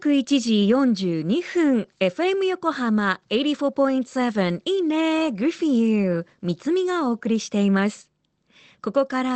く1時42分 FM 横浜84.7いいね Good for you 三つみがお送りしていますここから